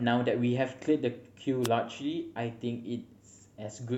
now that we have cleared the queue largely I think it's as good